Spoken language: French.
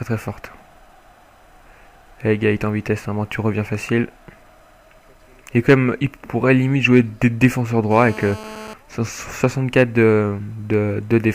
très forte. Les eh, gars, il est en vitesse, normalement tu reviens facile. Et comme il pourrait limite jouer des défenseurs droits avec 64 euh, de, de,